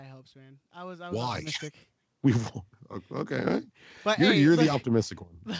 hopes, man. I was I was why? optimistic. We won. okay, right? but you're, hey, you're look, the optimistic one.